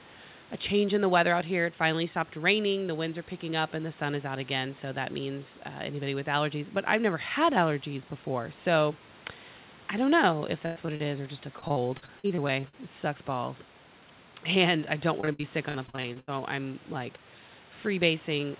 a change in the weather out here. It finally stopped raining. The winds are picking up and the sun is out again. So that means uh, anybody with allergies, but I've never had allergies before. So I don't know if that's what it is or just a cold. Either way, it sucks balls. And I don't want to be sick on the plane. So I'm like freebasing